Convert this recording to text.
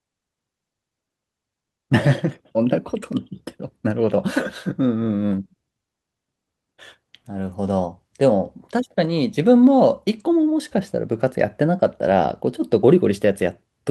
そんなことないけど。なるほど。うんうんなるほど。でも、確かに自分も一個ももしかしたら部活やってなかったら、こうちょっとゴリゴリしたやつやっと